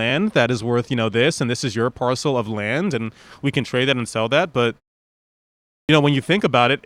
land that is worth, you know, this, and this is your parcel of land, and we can trade that and sell that. But you know, when you think about it,